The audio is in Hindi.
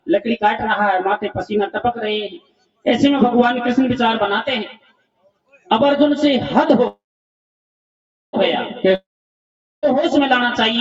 लकड़ी काट रहा है माथे पसीना टपक रहे हैं ऐसे में भगवान कृष्ण विचार बनाते हैं अब अर्जुन से हद हो गया कैसे होश में लाना चाहिए